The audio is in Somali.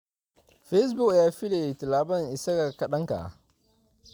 Facebook ayaa filayey tallaabadan isaga ka dhanka ah.